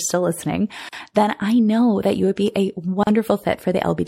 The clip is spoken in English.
still listening, then I know that you would be a wonderful fit for the LBD